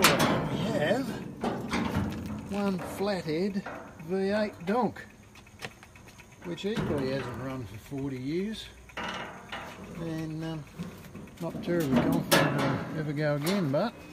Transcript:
have one flathead V8 donk which equally hasn't run for 40 years, then um, not terribly confident to ever go again, but